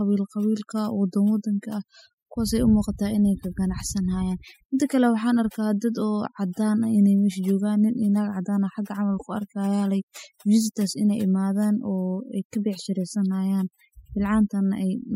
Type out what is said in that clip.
qabil qabilka, wadan wadanka ah kuwas ay umuqatah in ay kaganacsanhayan, midikale waxan arkaah dad oo cadan eh in ay mesha jogan , nin iyo nag cadan ah mesha camal kuarkayaa [like visitors in ay imadhan oo kabecsharesanayan, bilcantana ay